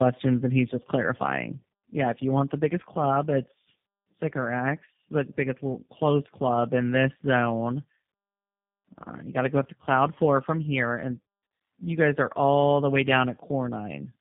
questions, and he's just clarifying. Yeah, if you want the biggest club, it's Sycorax, the biggest close club in this zone. Uh, you got to go up to Cloud 4 from here, and you guys are all the way down at Core 9.